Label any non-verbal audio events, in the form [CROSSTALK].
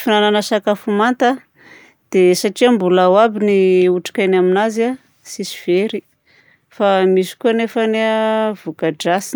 fihinana sakafo manta dia satria mbola ao aby ny otrikaina aminazy a tsisy very. Fa misy koa anefa a [HESITATION] voka-dratsiny